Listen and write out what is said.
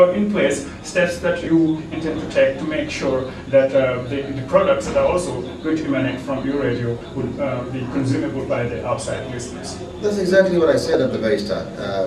in place steps that you intend to take to make sure that uh, the, the, products that are also going to emanate from your radio would uh, be consumable by the outside listeners? That's exactly what I said at the very start. Um,